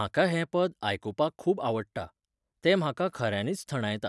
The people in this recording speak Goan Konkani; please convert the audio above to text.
म्हाका हें पद आयकूूपाक खूब आवडटा. तें म्हाका खऱ्यानीच थंडायता